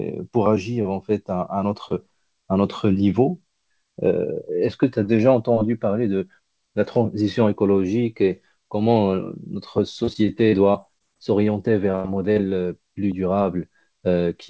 euh, pour agir en fait à, à notre, à notre niveau. Euh, est-ce que tu as déjà entendu parler de la transition écologique et comment euh, notre société doit s'orienter vers un modèle euh, plus durable euh,